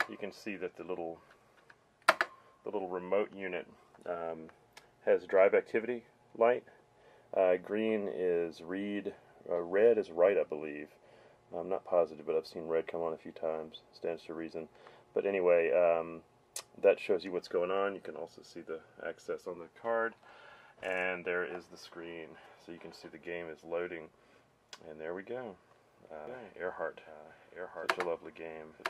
you can see that the little, the little remote unit um, has drive activity light. Uh, green is read, uh, red is write, I believe. I'm not positive, but I've seen red come on a few times. Stands to reason. But anyway, um, that shows you what's going on. You can also see the access on the card. And there is the screen. So you can see the game is loading. And there we go. Uh, Airheart. Such a lovely game.